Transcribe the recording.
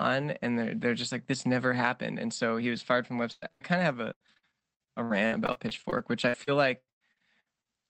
and they're they're just like this never happened, and so he was fired from the website. I kind of have a a rant about Pitchfork, which I feel like,